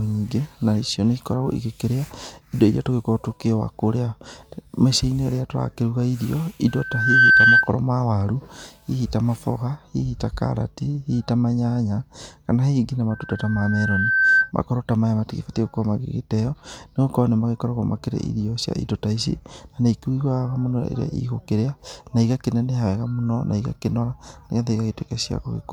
nyingĩ nacio nĩ igĩkoragwo igĩkĩrĩa indo iria tũgĩkoragwo tũgĩkĩũa kũrĩa mĩĩciĩ-inĩ rĩrĩa tũragĩkorwo tũkĩruga irio. Indo ta hihi, ta makoro ma waru, hihi ta maboga, hihi ta karati, hihi ta manyanya kana hihi matunda ta ma meroni .Makoro ta maya matigĩbatiĩ gũkorwo magĩgĩteo no korwo nĩ magĩkoragwo makĩrĩithio cia indo ta ici na nĩ ikĩiguaga wega mũno rĩrĩa igũkĩrĩa na igakĩneneha wega mũno na igakĩnora nĩgetha igatuĩka cia gũgĩkũra